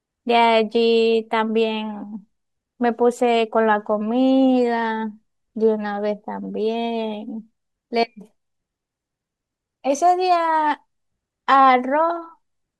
De allí también me puse con la comida, de una vez también. Le- ese día arroz,